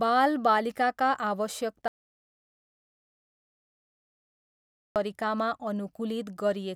बालबालिकाका आवश्यकताहरू तरिकामा अनुकूलित गरिएको